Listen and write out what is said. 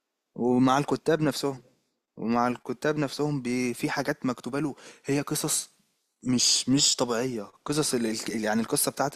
ومع الكتاب نفسهم ومع الكتاب نفسهم بي- في حاجات مكتوبه له هي قصص مش مش طبيعيه قصص ال- ال- يعني القصه بتاعت